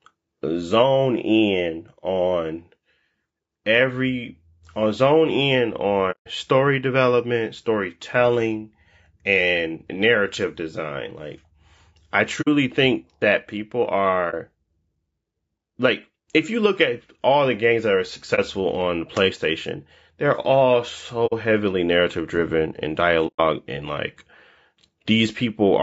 zone in on every on uh, zone in on story development, storytelling, and narrative design. Like, I truly think that people are like, if you look at all the games that are successful on the PlayStation, they're all so heavily narrative driven and dialogue and like these people